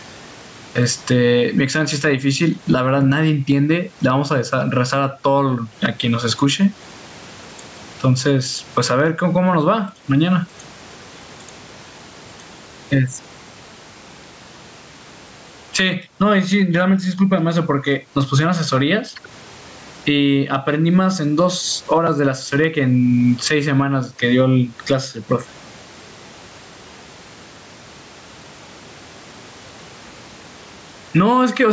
Este, mi examen sí está difícil, la verdad nadie entiende, le vamos a desa- rezar a todo a quien nos escuche. Entonces, pues a ver cómo, cómo nos va mañana. Es- sí, no, y sí, realmente sí es culpa del maestro porque nos pusieron asesorías y aprendí más en dos horas de la asesoría que en seis semanas que dio el- clases el profe. No, es que, o